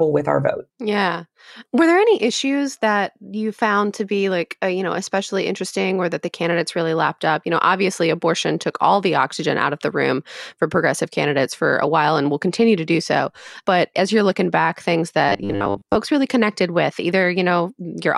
with our vote. Yeah. Were there any issues that you found to be like, uh, you know, especially interesting or that the candidates really lapped up? You know, obviously abortion took all the oxygen out of the room for progressive candidates for a while and will continue to do so. But as you're looking back, things that, you know, folks really connected with, either, you know, your